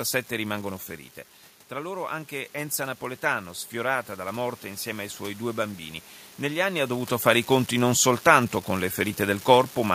rimangono ferite. Tra loro anche Enza Napoletano, sfiorata dalla morte insieme ai suoi due bambini. Negli anni ha dovuto fare i conti non soltanto con le ferite del corpo, ma